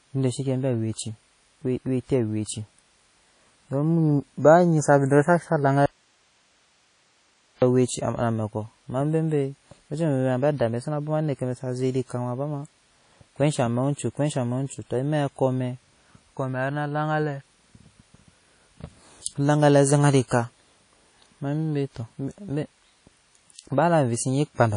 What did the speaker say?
eti aweci du don munyi ba ngi sa vɛɛ de ni sa laŋgalɛ aweci ma amɛko ama bebe aweci bon bonɔ abe adabe sana bwoma neke be zek ede bama kosha amɛk oncu kosha mɛk oncu to emɛ wa ko amɛk na laŋgalɛ laŋgale zeŋa ede eka ama bebe tɔ bise nyi kpaa